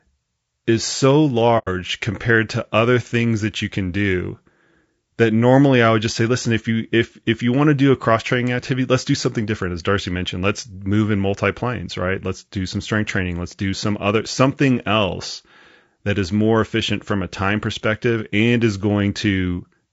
is so large compared to other things that you can do that normally I would just say listen if you if if you want to do a cross training activity let's do something different as Darcy mentioned let's move in multi planes right let's do some strength training let's do some other something else that is more efficient from a time perspective and is going to